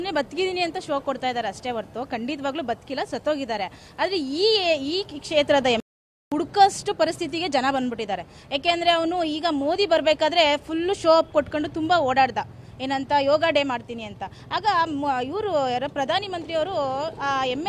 ಸುಮ್ಮನೆ ಬದುಕಿದ್ದೀನಿ ಅಂತ ಶೋ ಕೊಡ್ತಾ ಇದ್ದಾರೆ ಅಷ್ಟೇ ಹೊರತು ಖಂಡಿತವಾಗ್ಲೂ ಬದುಕಿಲ್ಲ ಸತ್ತೋಗಿದ್ದಾರೆ ಆದರೆ ಈ ಈ ಕ್ಷೇತ್ರದ ಹುಡುಕಷ್ಟು ಪರಿಸ್ಥಿತಿಗೆ ಜನ ಬಂದ್ಬಿಟ್ಟಿದ್ದಾರೆ ಯಾಕೆಂದ್ರೆ ಅವನು ಈಗ ಮೋದಿ ಬರಬೇಕಾದ್ರೆ ಫುಲ್ಲು ಶೋ ಅಪ್ ಕೊಟ್ಕೊಂಡು ತುಂಬ ಓಡಾಡ್ದ ಏನಂತ ಯೋಗ ಡೇ ಮಾಡ್ತೀನಿ ಅಂತ ಆಗ ಇವರು ಯಾರು ಪ್ರಧಾನಿ ಮಂತ್ರಿಯವರು ಆ ಎಮ್